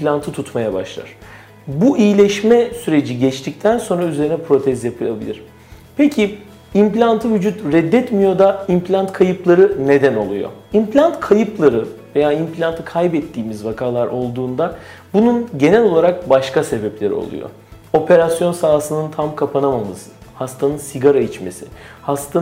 implantı tutmaya başlar. Bu iyileşme süreci geçtikten sonra üzerine protez yapılabilir. Peki Implantı vücut reddetmiyor da implant kayıpları neden oluyor? İmplant kayıpları veya implantı kaybettiğimiz vakalar olduğunda bunun genel olarak başka sebepleri oluyor. Operasyon sahasının tam kapanamaması, hastanın sigara içmesi, hastanın